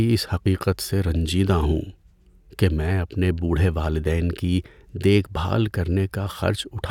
اس حقیقت سے رنجیدہ ہوں کہ میں اپنے بوڑھے والدین کی دیکھ بھال کرنے کا خرچ اٹھا